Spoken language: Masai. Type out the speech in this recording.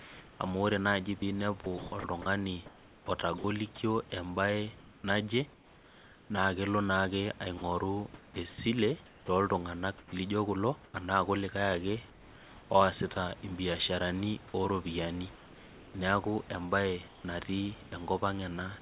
amu ore naji pinepu oltung'ani otagolikio ebae naje, na kelo naake aing'oru esile, toltung'anak lijo kulo, anaa kulikae ake oasita ibiasharani oropiyiani. Neeku ebae natii enkop ang' ena